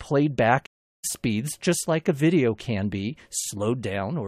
played back speeds, just like a video can be, slowed down or